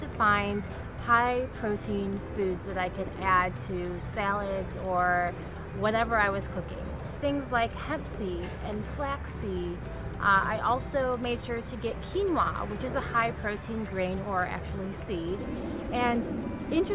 to find high protein foods that I could add to salads or whatever I was cooking things like hemp seed and flax seed. Uh, I also made sure to get quinoa, which is a high protein grain or actually seed. And